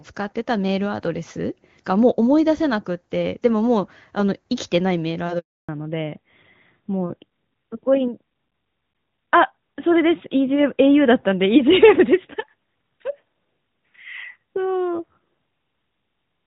使ってたメールアドレスがもう思い出せなくって、でももう、あの、生きてないメールアドなので、もう、ログイン、あ、それです。e ー s y w e b au だったんで EasyWeb でした。そう。